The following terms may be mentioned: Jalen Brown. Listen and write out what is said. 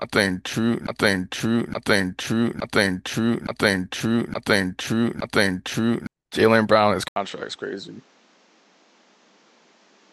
I think Drew Jalen Brown, his contract's crazy.